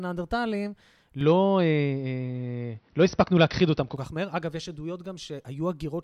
הנאנדרטלים, לא, אה, אה, לא הספקנו להכחיד אותם כל כך מהר. אגב, יש עדויות גם שהיו הגירות